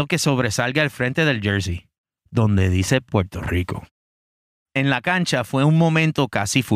que sobresalga el frente del jersey, donde dice Puerto Rico. En la cancha fue un momento casi